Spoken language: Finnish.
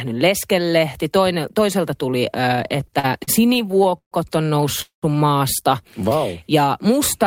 nähnyt leskellehti, toinen, toiselta tuli, ö, että sinivuokot on noussut maasta. Wow. Ja